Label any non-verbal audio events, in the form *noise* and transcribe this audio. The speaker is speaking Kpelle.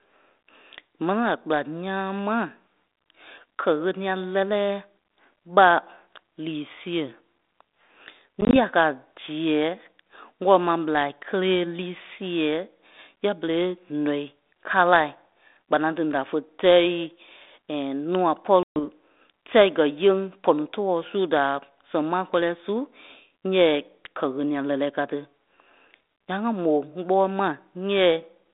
Mɛni a gbera ńyãa ma, kɛ ɣeniɛ lɛ́lɛɛ ɓa lii sêe. Ńii a kɛ̀ a zèɛɛ, ŋ́gɔlɛ ma ɓelai kélee líi sèɛɛ yɛ̂ɛ berei ǹɔii káa lai gbâna dîŋ da fé tɛ̂i *hesitation* núu a pɔ̂ri tɛ́i gɛ yèŋ pɔni tɔɔ su da sɛŋ maa kɔ́riɛ su nyɛɛ kɛ ɣéniɛ lɛ́lɛɛ ká tí. Ǹyaŋ ŋá mò ŋ́gbɔ́ɔi ma, nyɛɛi